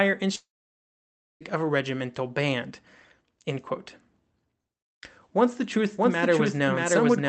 of a regimental band. Once the truth of the matter was known, some would question